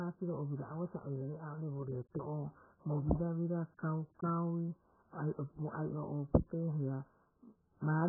piro obira'auaa sa oirare'aa oo'ore bo reeto'oo bo birabira kaukauii bo ai'o oupitee haia baari